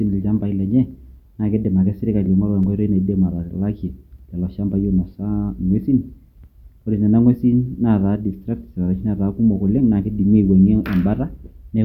ilchampai lenye naa kidim ake sirkali aing'oru enkoitoi naaidim atalakie, lelo shampai oinosa ing'uesin, ore nena ng'uesin naataa kumok oleng',naa kidimi aiwuang'ie ebata,